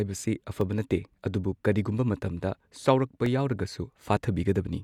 ꯍꯥꯏꯕꯁꯤ ꯑꯐꯕ ꯅꯠꯇꯦ ꯑꯗꯨꯕꯨ ꯀꯔꯤꯒꯨꯝꯕ ꯃꯇꯝꯗ ꯁꯥꯎꯔꯛꯄ ꯌꯥꯎꯔꯒꯁꯨ ꯐꯥꯊꯕꯤꯒꯗꯕꯅꯤ꯫